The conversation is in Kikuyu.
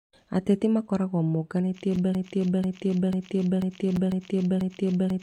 Ateti makoragwo maungumĩtie mbeca